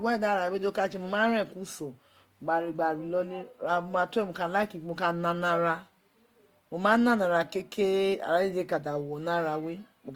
mo ma re kuri uso gba re dadi ira bobo mo ma like mo ka nana ara mo ma nana ara kekere ara we dede kada wo ni ara we mo